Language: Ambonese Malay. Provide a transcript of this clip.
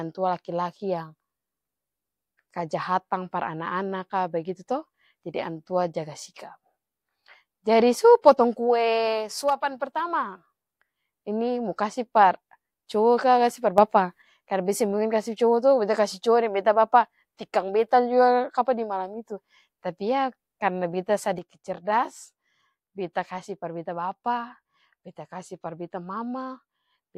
antua laki-laki yang kajahatang par ana-ana ka bagitu to jadi antua jaga sikap. Jadi su potong kue suapan pertama ini mo kasi par cowo ka kasi par bapa, karna beta seng mungkin kasi cowo to beta kasi cowo deng beta bapa tikang beta jua kapa dimalam itu, tapi yah karna beta sadiki cerdas beta kasi par beta bapa. beta kasi par beta mama,